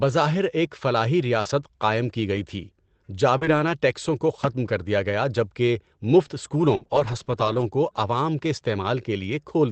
بظاہر ایک فلاحی ریاست قائم کی گئی تھی، جابرانہ ٹیکسوں کو ختم کر دیا گیا جبکہ مفت سکولوں اور ہسپتالوں کو عوام کے استعمال کے لیے کھول